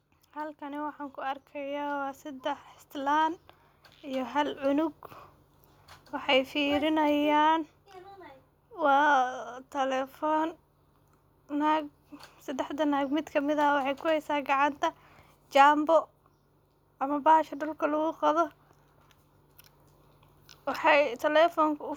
Halkani waxan kuu arkaya waa sedax islan iyo hal cunug, waxay firinayan waa telephone, sedaxda nag mid kamid ah waxay kuhaysa gacanta Nyambo ama bahasha dulka lagu qodo, waxay